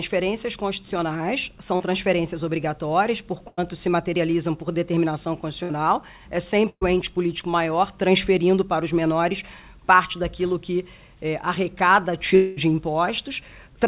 Transferências constitucionais são transferências obrigatórias, porquanto se materializam por determinação constitucional. É sempre o ente político maior transferindo para os menores parte daquilo que é, arrecada a título de impostos.